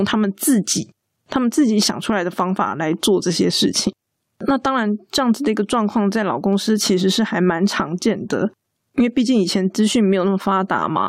他们自己、他们自己想出来的方法来做这些事情。那当然，这样子的一个状况在老公司其实是还蛮常见的，因为毕竟以前资讯没有那么发达嘛。